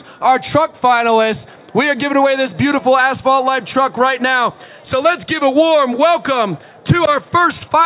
our truck finalists. We are giving away this beautiful Asphalt Life truck right now. So let's give a warm welcome to our first